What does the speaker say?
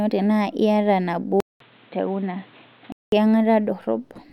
tena iyata nabo tekuna, enkyangata dorop.